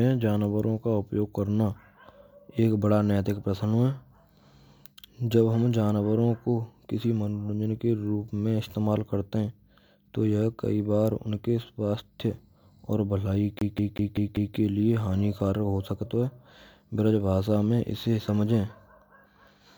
mein janvaron ka upyog karna ek bada naitik prasann ha. Jab hum janvaron ko kisi manoranjan ke roop mein istemal karte hain to yah kai bar unke swasthya aur bhalai ke liye hanikarak ho sakto hai braj bhasha mein ise samjhe.